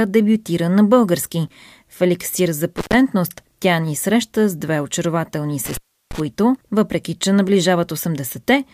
дебютира на български? В еликсир за потентност тя ни среща с две очарователни които, въпреки че наближават 80-те,